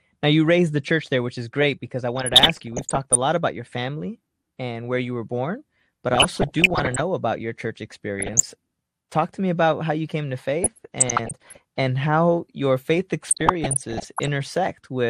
Now, you raised the church there, which is great because I wanted to ask you we've talked a lot about your family and where you were born, but I also do want to know about your church experience. Talk to me about how you came to faith and and how your faith experiences intersect with